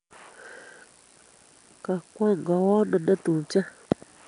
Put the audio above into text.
Kakwong Kawoo ano notupche?